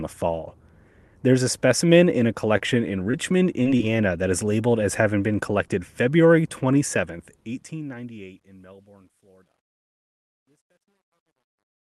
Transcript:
the fall. There's a specimen in a collection in Richmond, Indiana that is labeled as having been collected February 27, 1898 in Melbourne, Florida. This specimen causes a lot of confusion